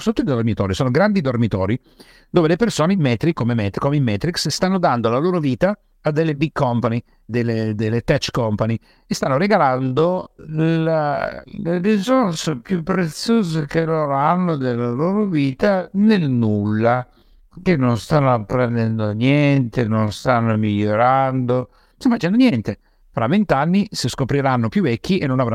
sotto i dormitori sono grandi dormitori dove le persone in metri come, met- come in Matrix stanno dando la loro vita a delle big company delle, delle tech company e stanno regalando la, le risorse più preziose che loro hanno della loro vita nel nulla che non stanno apprendendo niente non stanno migliorando non stanno facendo niente fra vent'anni si scopriranno più vecchi e non avranno